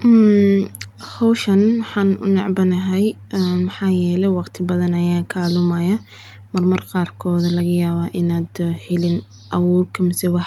Mmmm hawshan waxaan u necbanahay maxaa yeelay waqti badan ayaa kaalmayaa marmar qaarkood laga yaabaa inaad helin abuurka mise